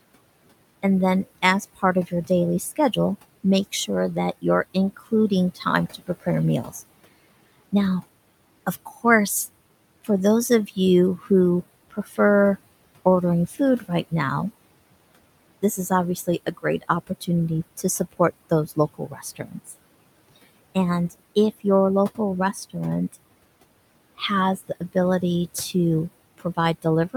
And then, as part of your daily schedule, make sure that you're including time to prepare meals. Now, of course, for those of you who prefer ordering food right now, this is obviously a great opportunity to support those local restaurants. And if your local restaurant has the ability to provide delivery